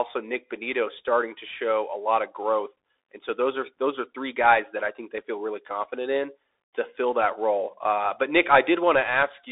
also Nik Bonitto starting to show a lot of growth. And so those are those are three guys that I think they feel really confident in to fill that role. Uh, but Nick, I did want to ask